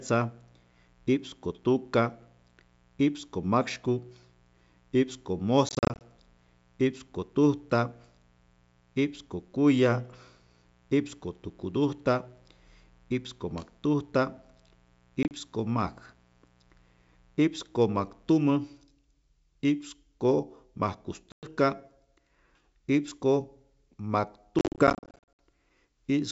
metza i’ps ko tuka i’ps ko maksyku i’ps ko mojsa i’ps ko tujta i’ps ko kuya i’ps ko tukutujta i’ps ko majtujta i’ps ko majk i’ps ko majk tumä i’ps ko majkustäjka i’ps ko mak tuka i'ps